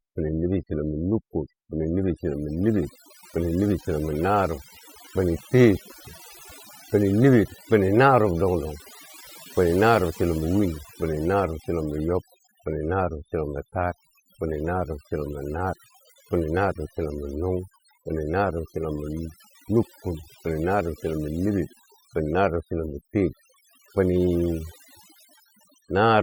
kwini niber chilombo nukkun, kwini niber chilombo niber, kwini niber chilombo narob, kwini teer, kwini niber, kwini narob, dong dong, kwini narob chilombo win, kwini narob chilombo yob, kwini narob chilombo taar, kwini narob chilombo naar, kwini narob chilombo nuung, kwini narob chilombo nukkun, kwini narob chilombo niber, kwini narob chilombo teer, kwini narob,